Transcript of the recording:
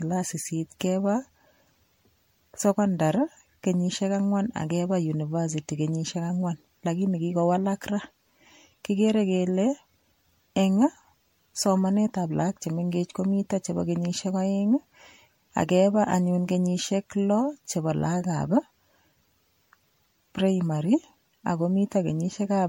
kilas sisit keba sokondar kenyishek ang'wan akeba university kenyishek ang'wan lakini kikowalak ra kikere kele eng' somanetab lakok chemengech komito chebo kenyishek oeng' akeba anyun kenyishek loo chebo lakokab primary akomito kenyishekab